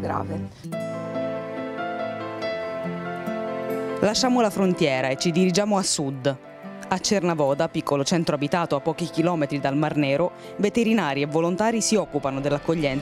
grave. Lasciamo la frontiera e ci dirigiamo a sud, a Cernavoda, piccolo centro abitato a pochi chilometri dal Mar Nero, veterinari e volontari si occupano dell'accoglienza